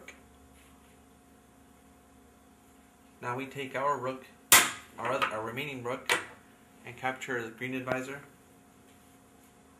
Now we take our rook, our, other, our remaining rook, and capture the green advisor.